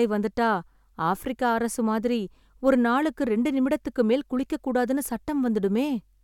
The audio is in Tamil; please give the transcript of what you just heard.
வந்துட்டா, ஆஃபிரிக்கா அரசு மாதிரி, ஒரு நாளுக்கு ரெண்டு நிமிடத்துக்கு மேல் குளிக்கக்கூடாதுன்னு சட்டம் வந்துடுமே..